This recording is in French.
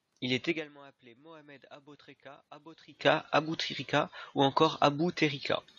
Il est également appelé Mohamed Abo Treka, Abo Trika, Abutrika ou encore Abou Terika.